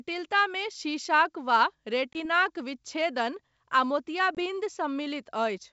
जटिलतामे शीशाक वा रेटिनाक विच्छेदन, आ मोतियाबिन्द सम्मिलित अछि।